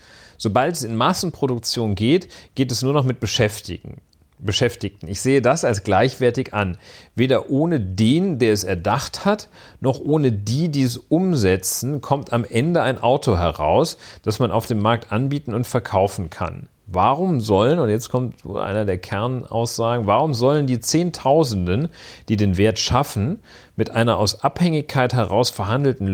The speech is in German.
Sobald es in Massenproduktion geht, geht es nur noch mit Beschäftigten. Beschäftigten. Ich sehe das als gleichwertig an. Weder ohne den, der es erdacht hat, noch ohne die, die es umsetzen, kommt am Ende ein Auto heraus, das man auf dem Markt anbieten und verkaufen kann. Warum sollen, und jetzt kommt einer der Kernaussagen, warum sollen die Zehntausenden, die den Wert schaffen, mit einer aus Abhängigkeit heraus verhandelten